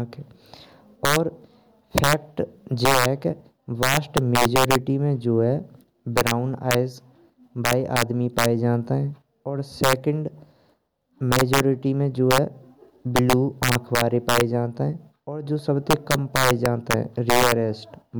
आंख। और फैक्ट जे है के वस्त मेजॉरिटी में जो है, ब्राउन आईज बाय आदमी पाए जानतें। और सेकंड मेजॉरिटी में ब्लू आंख बारे पाए जात हैं, और जो सबते कम पाए जाते रेयरस्ट